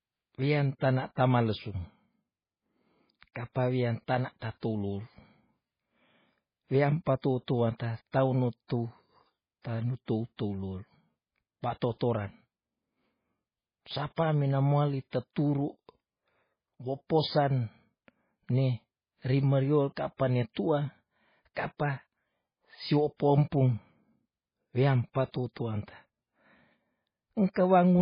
Weam tana tama lesum kapa wian tana ta tolour, weam patou tuanta taouno tu- tanu tou tolour patotoran, sapa mena mowali teturu moposan ne ri merior ka pa ne tua ka pa si opo empung weam patou tuanta, engke